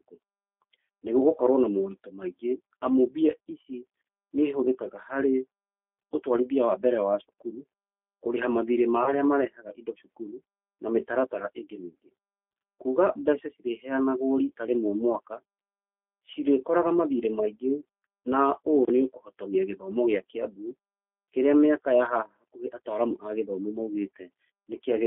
Nĩgũgũkorwo na moritũ maingĩ, amu mbia ici nĩ ihũthĩkaga harĩ ũtwarithia wambere wa cukuru, kũrĩha mathĩrĩ ma arĩa marehaga indo cukuru na mĩtaratara ĩngĩ mĩingĩ. Kũga mbeca cirĩheyanagwo rita rĩmwe mwaka, cirĩkoraga mathirĩ maingĩ, na ũũ nĩ ũkũhotomia gĩthomo gĩa Kiambu, kĩrĩa mĩaka ya hakuhĩ ataaramu maũgĩte nĩ kĩagĩrĩte